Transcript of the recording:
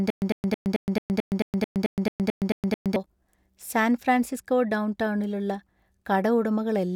San Francisco down ടൗണിലുള്ള കടഉടമകളെല്ലാം